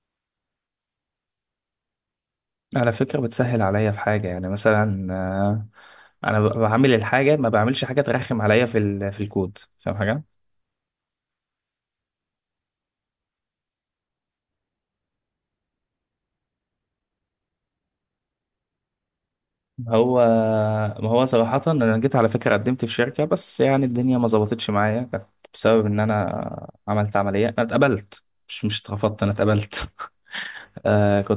على فكرة بتسهل عليا في حاجة يعني مثلا آه، انا ب- بعمل الحاجة ما بعملش حاجة ترخم عليا في ال- في الكود فاهم حاجة هو ما هو صراحة انا جيت على فكرة قدمت في شركة بس يعني الدنيا ما ظبطتش معايا كانت بسبب ان انا عملت عملية انا اتقبلت مش مش اترفضت انا اتقبلت آه كنت